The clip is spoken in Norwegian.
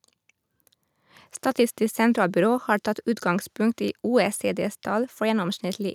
Statistisk sentralbyrå har tatt utgangspunkt i OECDs tall for gjennomsnittlig